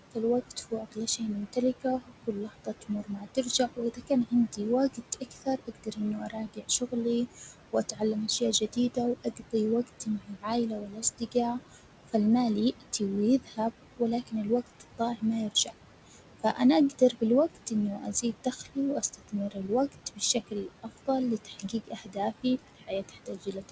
فالوجت هو أغلى شي نمتلكه وكل لحظة تمر ما ترجع، وإذا كان عندي وجت أكثر أجدر إنه أراجع شغلي وأتعلم أشياء جديدة واجضي وجتي مع العائلة والأصدجاء، فالمال يأتي ويذهب و لكن الوجت ضايع ما يرجع فأنا أجدر بالوجت إنه أزيد دخلي وأستثمر الوجت بشكل أفضل لتحجيج أهدافي، فالحياة تحتاج إلى توازن